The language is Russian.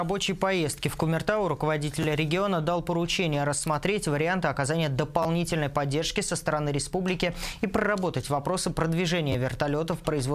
рабочей поездки в Кумертау руководитель региона дал поручение рассмотреть варианты оказания дополнительной поддержки со стороны республики и проработать вопросы продвижения вертолетов производства